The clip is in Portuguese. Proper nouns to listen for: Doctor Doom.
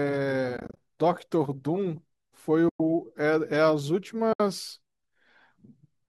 é, Doctor Doom foi o. É, é as últimas.